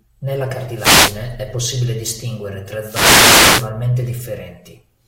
Nella cartilagine è possibile distinguere tre zone strutturalmente differenti.